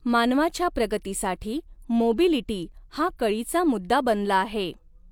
मानवाच्या प्रगतीसाठी मोबिलिटी हा कळीचा मु़द्दा बनला आहे.